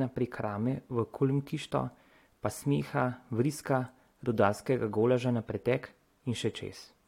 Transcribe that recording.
prek rame v kulmkišto, pa smeha, vriska, rudarskega golaža na pretek in še čez.